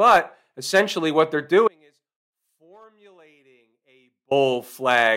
but essentially what they're doing bull flag